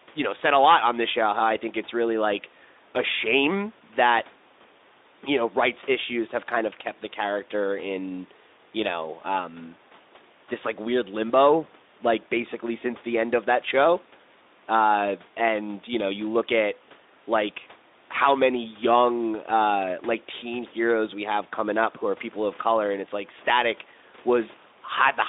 you know said a lot on this show. How I think it's really like a shame that you know rights issues have kind of kept the character in you know um, this like weird limbo, like basically since the end of that show. Uh, and you know you look at like how many young uh like teen heroes we have coming up who are people of color and it's like static was had the